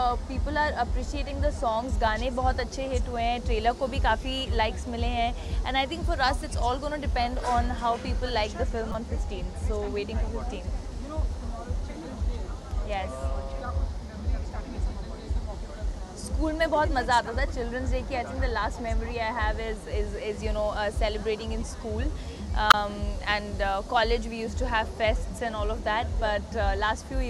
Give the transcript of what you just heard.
people are appreciating the songs गाने बहुत अच्छे हिट हुए हैं ट्रेलर को भी काफ़ी लाइक्स मिले हैं and I think for us it's all gonna depend on how people like the film on fifteen so waiting for fifteen yes school में बहुत मज़ा आता था चिल्ड्रंस डे की I think the last memory I have is is is you know celebrating in school and college we use to have fests and all of that but last few